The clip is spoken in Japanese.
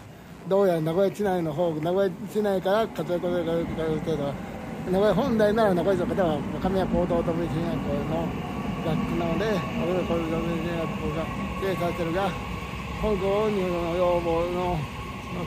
どうやら名古屋市内の方名古屋市内から活躍される程度名古屋本来なら名古屋市の方は若宮高等特別支援学校の学区なので名古屋高等特別支援学校が経営されてるが本校入の要望の